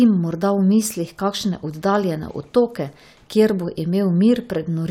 Tim morda v mislih kakšne oddaljene otoke, kjer bo imel mir pred